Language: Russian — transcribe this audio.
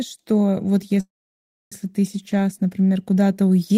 что вот если ты сейчас, например, куда-то уедешь,